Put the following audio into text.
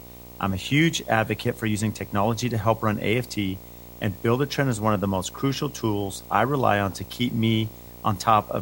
I'm a huge advocate for using technology to help run AFT, and Buildertrend is one of the most crucial tools I rely on to keep me on top of